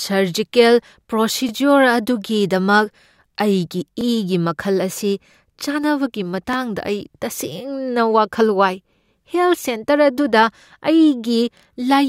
Surgical procedure ꯑꯗꯨꯒꯤꯗꯃꯛ ꯑꯩꯒꯤ ꯏꯒꯤ ꯃꯈꯜ ꯑꯁꯤ ꯆꯥꯟꯅꯕꯒꯤ ꯃꯇꯥꯡꯗ ꯑꯩ ꯇꯁꯦꯡꯅ ꯋꯥꯈꯜ ꯋꯥꯏ꯫ ꯍꯦꯜꯊ ꯁꯦꯟꯇꯔ ꯑꯗꯨꯗ ꯑꯩꯒꯤ